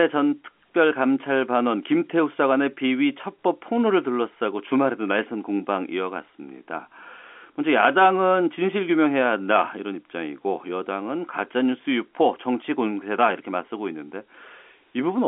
전 특별감찰반원 김태우 사관의 비위 첩법 폭로를 둘러싸고 주말에도 날선 공방 이어갔습니다. 먼저 야당은 진실 규명해야 한다 이런 입장이고 여당은 가짜뉴스 유포 정치 공세다 이렇게 맞서고 있는데 이 부분은